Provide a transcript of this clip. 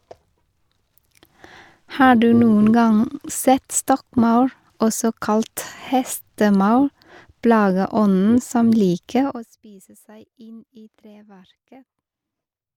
Har du noen gang sett stokkmaur, også kalt hestemaur, plageånden som liker å spise seg inn i treverket?